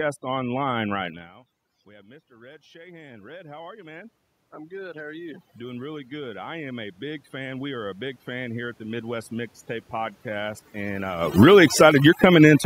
guest online right now. We have Mr. Red Shahan. Red, how are you, man? I'm good. How are you? Doing really good. I am a big fan. We are a big fan here at the Midwest Mixtape Podcast and uh, really excited. You're coming into